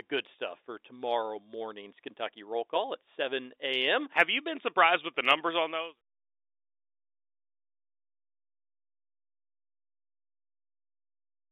good stuff for tomorrow morning's Kentucky roll call at 7 a.m. Have you been surprised with the numbers on those, or pretty much what you expect? I really haven't even looked at the numbers to hmm. be honest with you. Um,